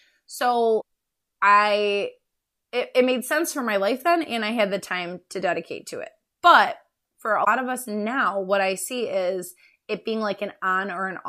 So I it, it made sense for my life then and I had the time to dedicate to it. But for a lot of us now, what I see is it being like an on or an